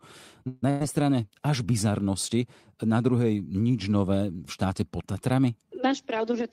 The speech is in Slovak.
Na jednej strane až bizarnosti, na druhej nič nové v štáte pod Tatrami? máš pravdu, že